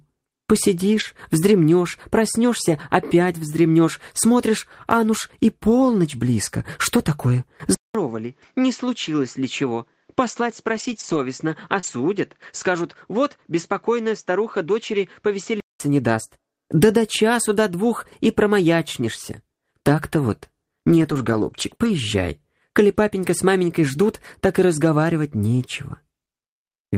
Посидишь, вздремнешь, проснешься, опять вздремнешь, смотришь, а ну ж и полночь близко. Что такое? Здорово ли? Не случилось ли чего? Послать спросить совестно, осудят. Скажут, вот, беспокойная старуха дочери повеселиться не даст. Да до часу, до двух и промаячнешься. Так-то вот. Нет уж, голубчик, поезжай. Коли папенька с маменькой ждут, так и разговаривать нечего.